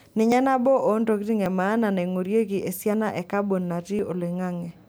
Ninye nabo oo ntokitin e maana naingorieki esiana e kabon natii oloingange.